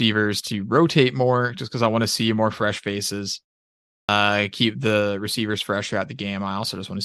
receivers to rotate more just because I want to see more fresh faces. Uh, keep the receivers fresh throughout the game. I also just want to